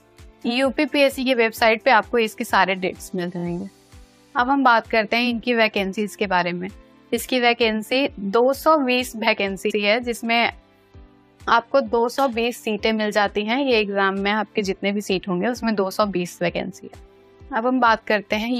you की website पे आपको इसके सारे डेट्स मिल जाएंगे अब हम बात करते हैं इनकी वैकेंसीज़ के बारे में इसकी वैकेंसी 220 वैकेंसी है जिसमें आपको 220 सीटें मिल जाती हैं ये एग्ज़ाम में आपके जितने भी सीट होंगे उसमें 220 वैकेंसी है अब हम बात करते हैं